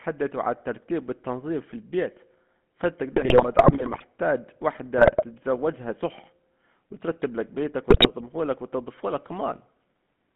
هنتحدد على الترتيب والتنظيم في البيت، فانت اكده يا واد عمي محتاج وحدة تتزوجها صح، وتترتبلك بيتك وتنظمهولك وتنضفهولك كمان